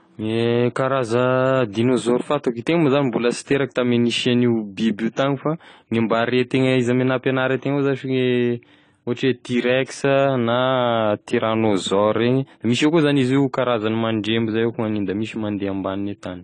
Gne karaza dinôzôro fantako, itegna moa zany mbola sy teraky tame nisian'io biby io tagny, fa gne mba ren-tegna izy ame nampianary ategna avao zashy gne ohatry hoe tyrex, na tyranosaur regny misy avao, koa zany izy io karazany mandremby zay avao koa gn'aniny da misy mande ambanine tany.